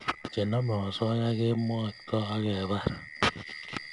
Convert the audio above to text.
chenamei osoya kemwaita akepar